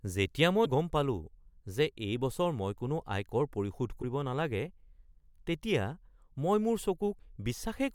যেতিয়া মই গম পালোঁ যে এই বছৰ মই কোনো আয়কৰ পৰিশোধ কৰিব নালাগে তেতিয়া মই মোৰ চকুক বিশ্বাসেই